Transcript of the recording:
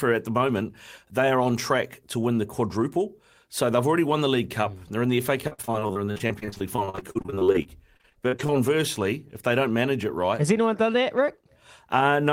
for at the moment. They are on track to win the quadruple. So they've already won the League Cup. Mm. They're in the FA Cup final. They're in the Champions League final. They could win the league. But conversely, if they don't manage it right, has anyone done that, Rick? Uh, no,